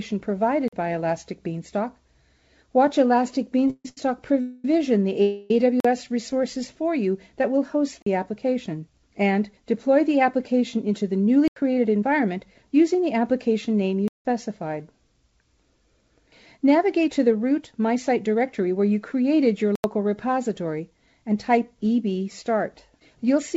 provided by Elastic Beanstalk. Watch Elastic Beanstalk provision the AWS resources for you that will host the application. And deploy the application into the newly created environment using the application name you specified. Navigate to the root MySite directory where you created your local repository and type EB start. You'll see